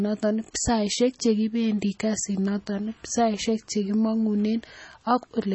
,saishek che kipendi kasinoton i, saishek che ki mang'unen ak ole